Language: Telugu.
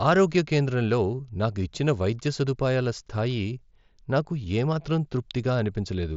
ఆరోగ్య కేంద్రంలో నాకు ఇచ్చిన వైద్య సదుపాయాల స్థాయి నాకు ఏమాత్రం తృప్తిగా అనిపించలేదు.